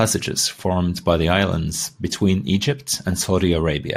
passages formed by the islands between Egypt and Saudi Arabia.